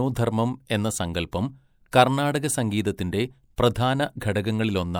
മനോധർമ്മം എന്ന സങ്കൽപം, കർണ്ണാടകസംഗീതത്തിൻ്റെ പ്രധാനഘടകങ്ങളിലൊന്നാണ്.